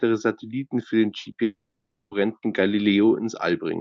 Satelliten für den GPS-Konkurrenten Galileo ins All bringen.